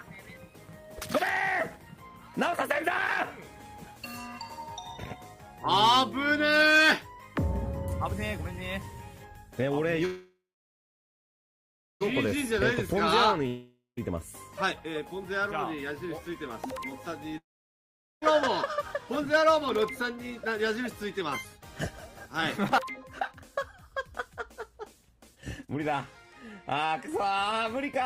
ごめん直させんぞあぶねーあぶねーごめんねね、俺、ようこです。えー、とポンジャーノにいてます。はい、えー、ポンジャーノに矢印ついてます。のっさんに入ーも、ポンジャーノものっさんに矢印ついてます。はい。無理だ。あー、くそー、無理か。